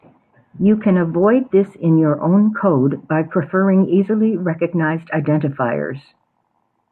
You can avoid this in your own code by preferring easily recognized identifiers.